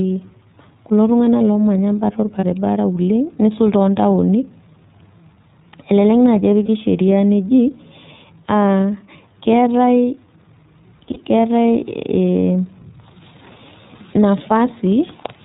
kulo tung'anak lomanya embata orbaribara oleng nisul tontaoni elelek naaji epiki sheria neji uh keetae ee nafasi